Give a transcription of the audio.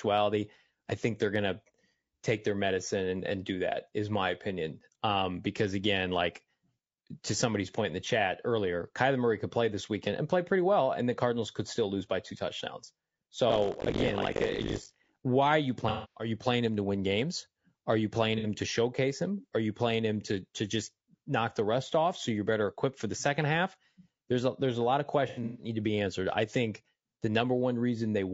actuality. I think they're going to take their medicine and, and do that is my opinion. Um, because again, like to somebody's point in the chat earlier, Kyler Murray could play this weekend and play pretty well, and the Cardinals could still lose by two touchdowns. So again, like it, it just why are you playing you playing him to win games? Are you playing him to showcase him? Are you playing him to to just knock the rust off so you're better equipped for the second half? There's a, there's a lot of questions that need to be answered. I think the number one reason they